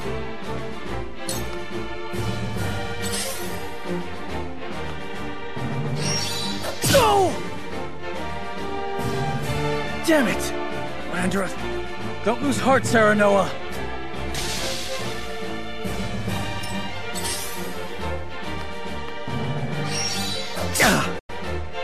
Damn it! Landreth, don't lose heart, Serenoa.